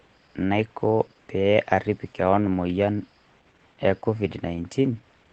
naiko pee ariip kewon e moyian e Covid-19